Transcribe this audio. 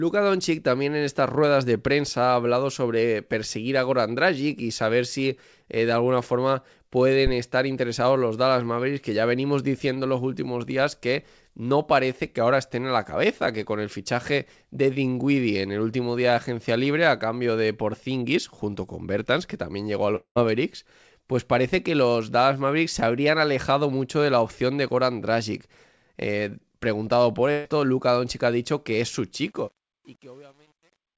Luka Doncic también en estas ruedas de prensa ha hablado sobre perseguir a Goran Dragic y saber si eh, de alguna forma pueden estar interesados los Dallas Mavericks, que ya venimos diciendo en los últimos días que no parece que ahora estén en la cabeza, que con el fichaje de Dinwiddie en el último día de agencia libre a cambio de Porzingis junto con Bertans, que también llegó a los Mavericks, pues parece que los Dallas Mavericks se habrían alejado mucho de la opción de Goran Dragic. Eh, preguntado por esto, Luca Doncic ha dicho que es su chico y que obviamente todos